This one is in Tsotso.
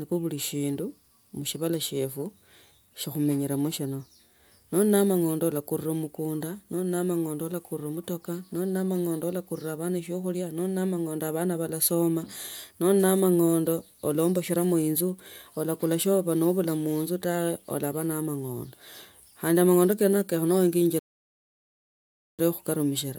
ndio buli shindu mushibala shiefwe shio khumenye lemo shirionoli nende amang’onda ulakolera mtakaa noli na amang’onda ulakulila abana shiokhulia noli na amang’onda abana balasoma noli ne amang’onda olaombolekha inzu ulakula shioli nobula munzu tawe olaba ne obunyole khandi amang’onda kene kenya njungile khukhenimishola